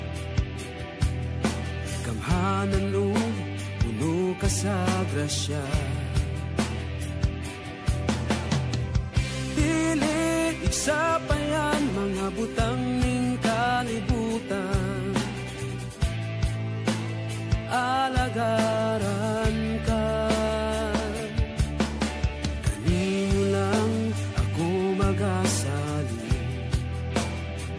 Kamhanan ug puno ka sa grasya Dili iksapayan mga butang ning kalibutan Alagaran ka